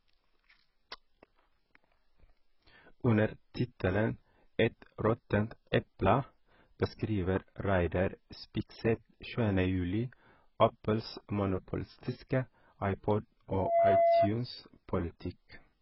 Under tittelen «Et råttent eple» beskriver Reidar Spigseth 7. juli Apples monopolistiske iPod- og iTunes- politikk.